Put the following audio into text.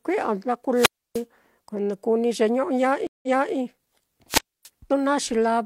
kui'a nda kuu níi ye ño'oña'ai, na xi lavai